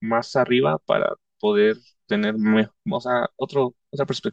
más arriba para poder tener, me- o sea, otro, otra perspectiva.